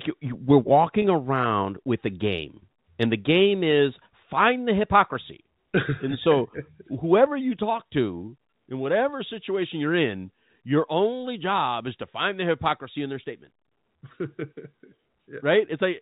you, you, we're walking around with a game, and the game is find the hypocrisy. and so, whoever you talk to in whatever situation you're in, your only job is to find the hypocrisy in their statement. yeah. Right? It's like